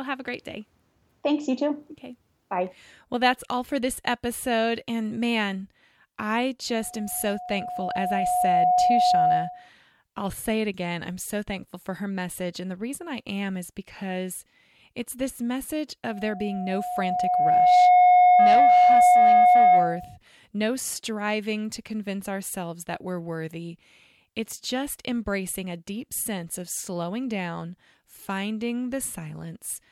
have a great day. Thanks you too. Okay. Bye. Well, that's all for this episode and man, I just am so thankful as I said to Shauna. I'll say it again. I'm so thankful for her message and the reason I am is because it's this message of there being no frantic rush no hustling for worth, no striving to convince ourselves that we're worthy. It's just embracing a deep sense of slowing down, finding the silence,